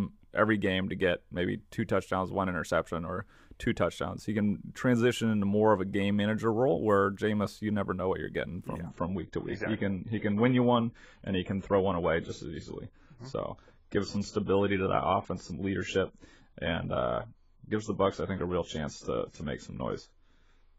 every game to get maybe two touchdowns, one interception, or two touchdowns. He can transition into more of a game manager role where Jameis, you never know what you're getting from, yeah. from week to week. Exactly. He can he can win you one and he can throw one away just as easily. Mm-hmm. So gives some stability to that offense, some leadership, and uh, gives the Bucs, I think, a real chance to to make some noise.